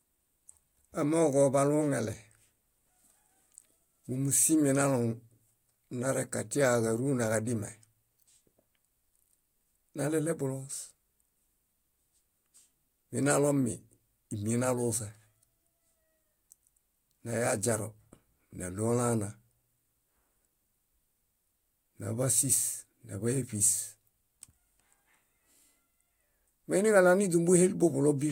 Amooġo baluŋale, mómusimi naloŋ narẽ katia, káruna, kadime, nalelebuloos. Minalomi, ímienaluse. Naya źiro, náɭo olaana, naḃa sís, naḃay éṗis. Moiniġaɭo ániźumbuhel buḃulo